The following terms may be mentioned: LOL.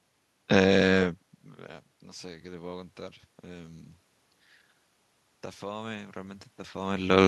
eh, bah, no sé qué te puedo contar. Em, está fome, realmente está fome el LOL,